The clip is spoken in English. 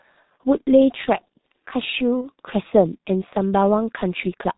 Woodleigh Track Cashew Crescent and Sembawang Country Club